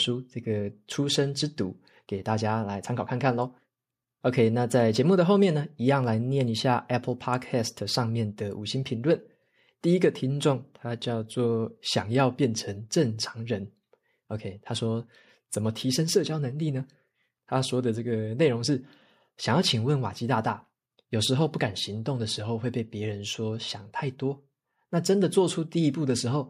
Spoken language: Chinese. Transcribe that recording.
书《这个出生之毒》给大家来参考看看喽。OK，那在节目的后面呢，一样来念一下 Apple Podcast 上面的五星评论。第一个听众他叫做想要变成正常人。OK，他说怎么提升社交能力呢？他说的这个内容是。想要请问瓦基大大，有时候不敢行动的时候会被别人说想太多，那真的做出第一步的时候